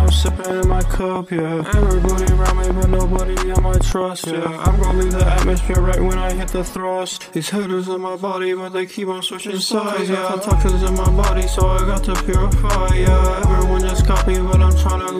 I'm sipping in my cup Yeah, everybody around me, but nobody I my trust Yeah, I'm gonna leave the atmosphere right when I hit the thrust These haters in my body, but they keep on switching sides size, yeah The toxins in my body, so I got to purify, yeah Everyone just copy, but I'm trying to